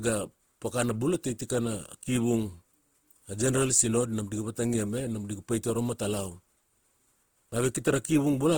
pakana bula tai tikana kivung. A general sinod nam diga vatangia me, nam diga paitia aro matalau. Bea ave ki tara kivung bula